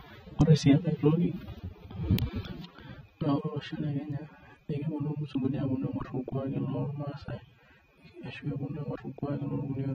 Ore si enkae toki naa ore olosho le Kenya ekeponu imusunguni aponu aingor irkuaki lolmaasae ashu eponu aingor irkuaki lorkuliek